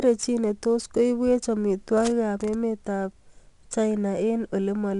chi netos koibwech amitwogikab emetab chinaek eng olemaloo